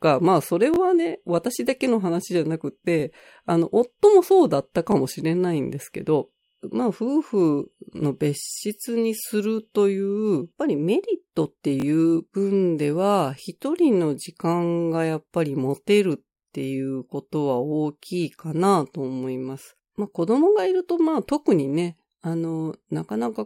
か、まあそれはね、私だけの話じゃなくて、あの、夫もそうだったかもしれないんですけど、まあ、夫婦の別室にするという、やっぱりメリットっていう分では、一人の時間がやっぱり持てるっていうことは大きいかなと思います。まあ、子供がいると、まあ、特にね、あの、なかなか